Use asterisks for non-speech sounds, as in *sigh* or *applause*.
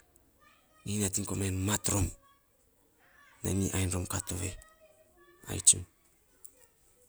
*noise* nyi nating komainy mat rom nainy nyi ainy rom ka tovei. *noise* ai tsun.